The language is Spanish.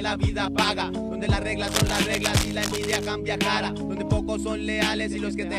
la vida paga, donde las reglas son las reglas y la envidia cambia cara, donde pocos son leales y los que te